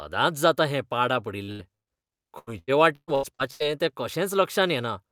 सदांच जाता हें पाडा पडिल्लें. खंयटे वाटेन वचपाचें तें कशेंच लक्षांत येना.